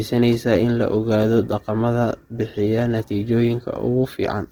geysaneysaa in la ogaado dhaqamada bixiya natiijooyinka ugu fiican.